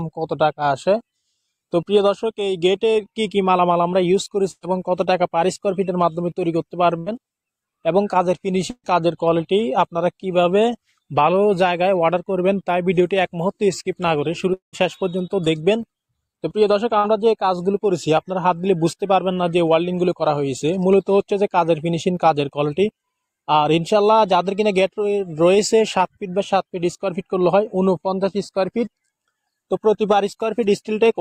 কত টাকা আসে তো প্রিয় দর্শক এই গেটের কি কি মালামাল আমরা ইউজ করেছি এবং কত টাকা পার স্কোয়ার ফিটের মাধ্যমে তৈরি করতে পারবেন এবং কাজের ফিনিশিং কাজের কোয়ালিটি আপনারা কিভাবে ভালো জায়গায় অর্ডার করবেন তাই ভিডিওটি এক মুহূর্তে স্কিপ না করে শুরু শেষ পর্যন্ত দেখবেন তো প্রিয় দর্শক আমরা যে কাজগুলো করেছি আপনার হাত দিলে বুঝতে পারবেন না যে ওয়াল্ডিংগুলো করা হয়েছে মূলত হচ্ছে যে কাজের ফিনিশিং কাজের কোয়ালিটি আর ইনশাল্লাহ যাদের কিনা গেট রয়েছে সাত ফিট বা সাত ফিট স্কোয়ার ফিট করলে হয় উনপঞ্চাশ স্কোয়ার ফিট তো প্রতিবার স্কোয়ার ফিট স্টিল টেক